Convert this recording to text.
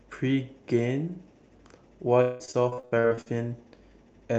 Pregain White Soft Paraffin